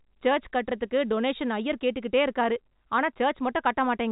Search கட்றதுக்கு donation ஐயர் கேட்டுக்கிட்டே இருக்காரு. ஆனா சர்ச் மட்டும் கட்ட